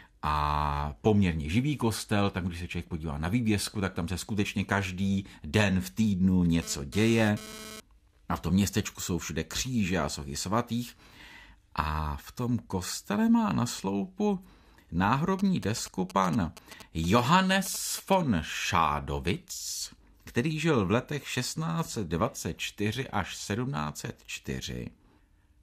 a poměrně živý kostel, tak když se člověk podívá na výběsku, tak tam se skutečně každý den v týdnu něco děje. A v tom městečku jsou všude kříže a sochy svatých. A v tom kostele má na sloupu náhrobní desku pan Johannes von Šádovic, který žil v letech 1624 až 1704.